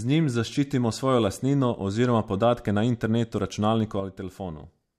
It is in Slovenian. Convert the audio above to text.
Z njim zaščitimo svojo lastnino oziroma podatke na internetu, računalniku ali telefonu.